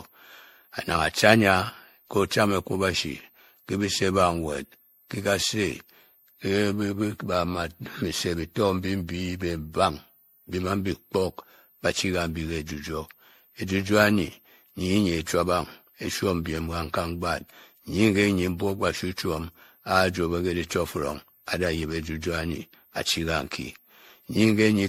nang a-cha nyi a'ke ozam ekwabashi, ké byise báa-nwet, ke kase, ke byise byi fó nbyi byi bii bang byiem a'byi gpok ba- chi ke ejujuo. Eju-juo anyi nyi ke nyi e'chwapang e'shwon byiem gbaa't, nyi ke'nyi nbwop kashu chwom ka'a ruobe ke dyicifering a'da' yip ejujuo anyi a-chi ka'nkyi nyike nyi